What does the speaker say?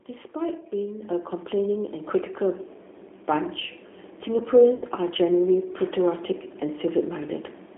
despite being a complaining and critical bunch Singaporeans are generally patriotic and civic minded